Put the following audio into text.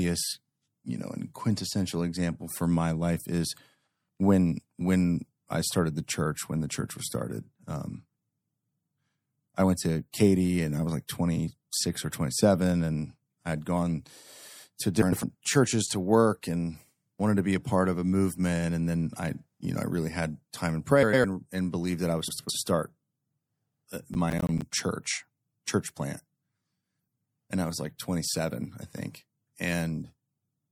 obvious, you know, and quintessential example for my life is when when I started the church, when the church was started. Um, I went to Katie and I was like 26 or 27 and I'd gone to different churches to work and wanted to be a part of a movement and then I you know I really had time in prayer and and believed that I was supposed to start uh, my own church church plant and I was like 27, I think. And